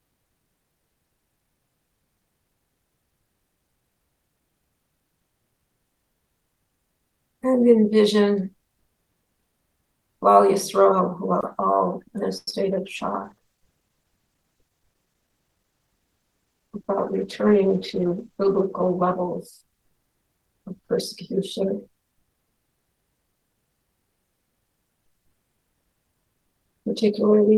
and envision while you throw, who are all in a state of shock. about returning to biblical levels of persecution. Particularly